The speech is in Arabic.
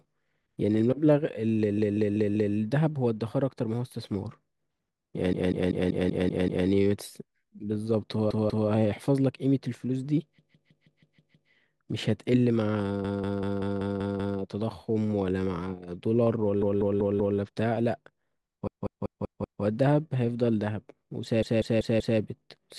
يعني المبلغ ال- الذهب هو ادخار اكتر ما هو استثمار يعني بتس- بالظبط هو هيحفظ لك قيمة الفلوس دي مش هتقل مع تضخم ولا مع دولار ولا بتاع لا هو الذهب هيفضل ذهب وثابت